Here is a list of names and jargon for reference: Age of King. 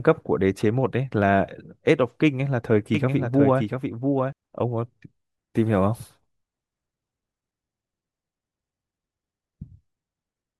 cấp của đế chế một ấy là Age of King ấy là thời kỳ các vị vua ấy. Ông có tìm hiểu không?